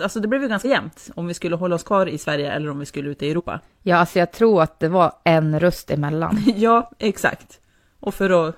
alltså det blev ju ganska jämnt om vi skulle hålla oss kvar i Sverige eller om vi skulle ut i Europa. Ja, alltså jag tror att det var en röst emellan. ja, exakt och för att